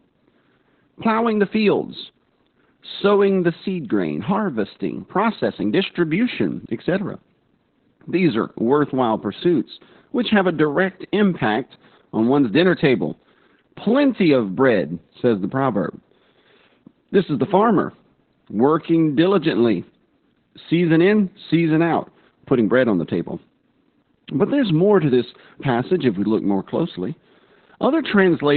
Plowing the fields, sowing the seed grain, harvesting, processing, distribution, etc. These are worthwhile pursuits which have a direct impact on one's dinner table. Plenty of bread, says the proverb. This is the farmer working diligently, season in, season out, putting bread on the table. But there's more to this passage if we look more closely. Other translators